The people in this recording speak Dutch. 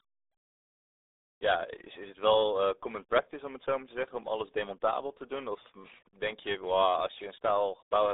Ja, is, is het wel eh, common practice om het zo maar te zeggen, om alles demontabel te doen? Of denk je, wow, als je een staal gebouw